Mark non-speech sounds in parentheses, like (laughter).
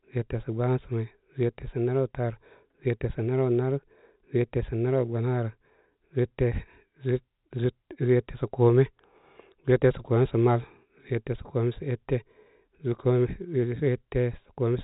zúú ete sa gbasa may, zúú ete sa naraw taaru, zúú ete sanarawnaarək, zúú ete, zúú (hesitation) zúú koome. Zúú ete sa koome sa mal, zúú ete sa koomesa ete, zúú koome zúú, ete sa koome